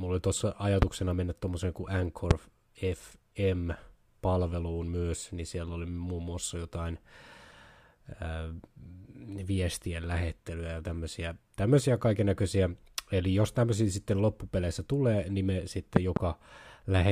Mulla oli tuossa ajatuksena mennä tuommoiseen kuin Anchor FM-palveluun myös, niin siellä oli muun muassa jotain äh, viestien lähettelyä ja tämmöisiä, tämmöisiä näköisiä. Eli jos tämmöisiä sitten loppupeleissä tulee, niin me sitten joka